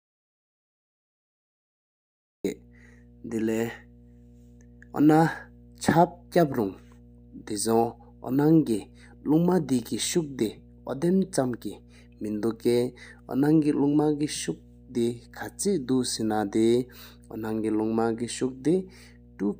དི་ག་ཨ་ནང་གི་ནོང་མ་ཀི་ཕུར་ཊ་ཁལ་པ། །་དེ་གྲེ་ཐ་འཚབ་ལྔ་དེ